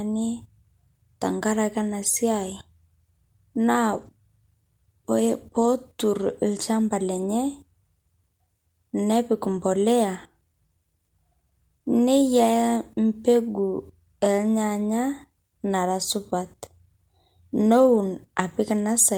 tang'araki ana sia naa poo otuur lchambaa lenye nepiik mbolea neyaaya mbeguu e lnyanya nara supaat. Nouun apiik nasarii